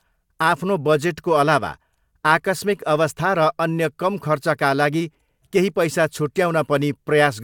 आफ्नो बजेटको अलावा आकस्मिक अवस्था र अन्य कम खर्चका लागि केही पैसा छुट्याउन पनि प्रयास